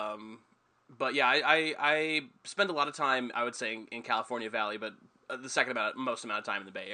Um, but yeah, I, I, I spend a lot of time I would say in, in California Valley, but uh, the second about most amount of time in the Bay